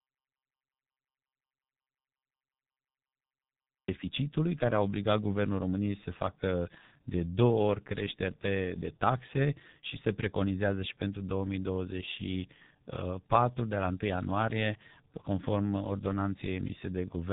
deficitului care a obligat guvernul României să facă de două ori creșteri de, de taxe și se preconizează și pentru 2024 de la 1 ianuarie conform ordonanței emise de guvern